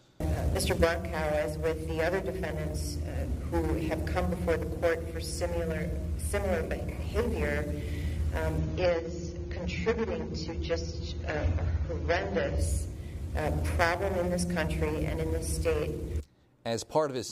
Mr. Brunkow, as with the other defendants uh, who have come before the court for similar, similar behavior, um, is contributing to just a uh, horrendous uh, problem in this country and in this state. As part of his